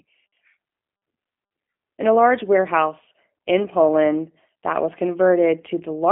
in a large warehouse in Poland that was converted to the